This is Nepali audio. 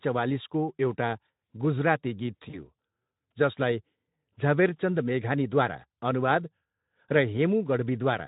चवालिसको एउटा गुजराती गीत थियो जसलाई झवेरचन्द मेघानीद्वारा अनुवाद र हेमु गढवीद्वारा